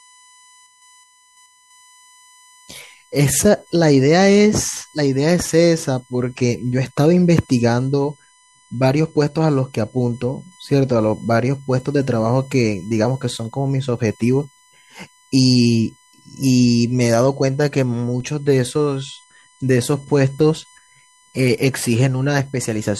Esa, la idea es, la idea es esa, porque yo he estado investigando varios puestos a los que apunto, ¿cierto? A los varios puestos de trabajo que digamos que son como mis objetivos y, y me he dado cuenta que muchos de esos, de esos puestos eh, exigen una especialización